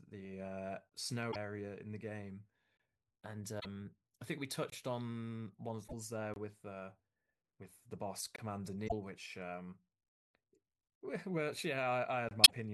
the uh, snowy area in the game, and um, I think we touched on one of castles there with uh, with the boss Commander Neil, which um, which yeah, I, I had my opinions